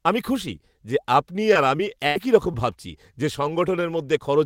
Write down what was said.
আমি খুশি যে, আপনি আর আমি একই রকম ভাবছি যে, সংগঠনের মধ্যে খরচ